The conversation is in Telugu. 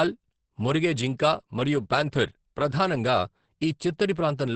మొరిగే జింక మరియు పాంథర్ ప్రధానంగా ఈ చిత్తడి ప్రాంతంలో